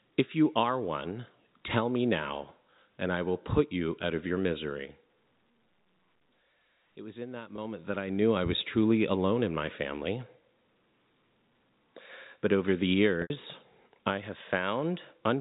If you are one, tell me now, and I will put you out of your misery. It was in that moment that I knew I was truly alone in my family. But over the years, I have found